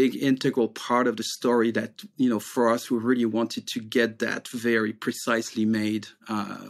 integral part of the story that you know for us we really wanted to get that very precisely made uh,